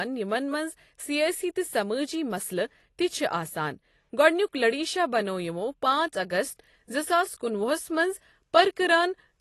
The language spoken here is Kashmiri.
یِمَن مَنٛز سِیاسی تہٕ سَمأجی مَسلہٕ تہِ چھِ آسان گوڈٕنِیُک لٕڈیشاہ بَنٲو یِمو ۵ اَگَست ۲۰۱۹ مَنٛز پرَٛکٕرٲن